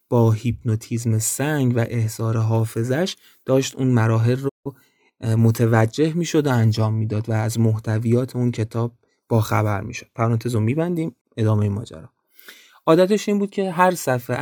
با هیپنوتیزم سنگ و احضار حافظش داشت اون مراحل رو متوجه میشد و انجام میداد و از محتویات اون کتاب با خبر میشد پرانتز رو میبندیم ادامه ماجرا عادتش این بود که هر صفحه